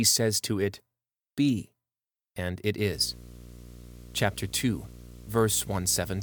says to it, Be, and it is. Chapter 2, verse 117.